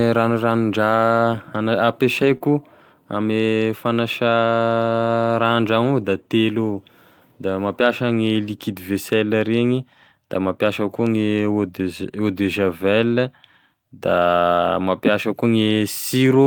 ranoranondraha ampiasaiko ame fagnasa raha andragno ao da telo avao, da mampiasa gne liquide vaisselle regny, da mampiasa ah koa gne eau de ja- eau de javel da mampiasa koa gne sur'eau